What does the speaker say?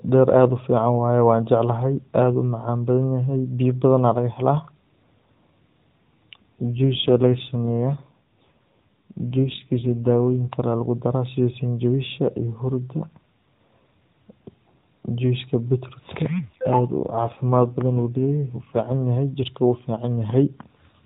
dir aad u fican waye waan jeclahay and u macan badanyahay biya badana lagahela. juice aa lagasameya juice kiisa daboyin kale lagu dara sida sanjabisha iyo huruda juice ka beetroot ka aad u caafimad badan u leyahay wuu ficanyahay jirku u ficanyahay.